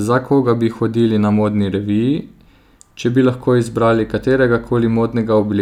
Za koga bi hodili na modni reviji, če bi lahko izbrali katerega koli modnega